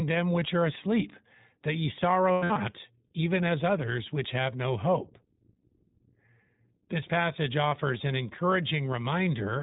them which are asleep, that ye sorrow not, even as others which have no hope. This passage offers an encouraging reminder